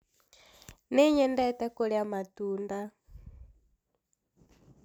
nĩnyendete kũria matunda